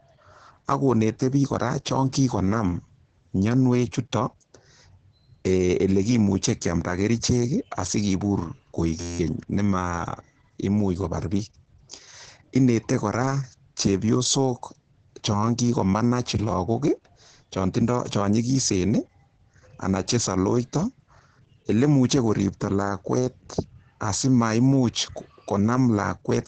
ak konete biik kora chon kigonam mionewechuto ele kimuche kyamda kerichek asikibur koigeny nemaimuch kobar biik. Inete kora chepyosok chon kigomanach lagok, chon nyikisen ana che saloito ele imuche koripto lakwet asimaimuch konam lakwet